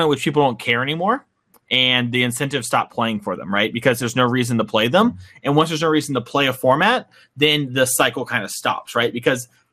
at which people don't care anymore, and the incentive stop playing for them, right? Because there's no reason to play them, and once there's no reason to play a format, then the cycle kind of stops, right? Because